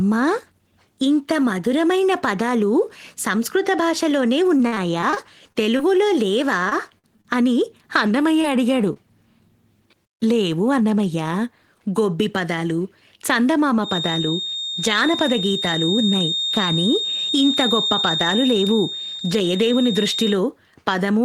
అమ్మా ఇంత మధురమైన పదాలు సంస్కృత భాషలోనే ఉన్నాయా తెలుగులో లేవా అని అన్నమయ్య అడిగాడు లేవు అన్నమయ్య గొబ్బి పదాలు చందమామ పదాలు జానపద గీతాలు ఉన్నాయి కానీ ఇంత గొప్ప పదాలు లేవు జయదేవుని దృష్టిలో పదము